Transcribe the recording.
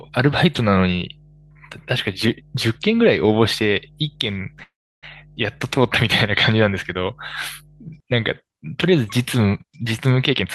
アルバイトなのに、た確か1 10件ぐらい応募して1件やっと通ったみたいな感じなんですけど、なんか、とりあえず実務、実務経験